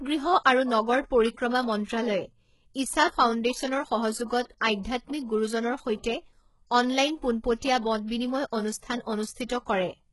আৰু নগৰ পৰিক্ৰমা মন্ত্ৰালয়ে ঈশা ফাওণ্ডেশ্যনৰ সহযোগত আধ্যাত্মিক গুৰুজনৰ সৈতে অনলাইন পোনপটীয়া মত বিনিময় অনুষ্ঠান অনুষ্ঠিত কৰে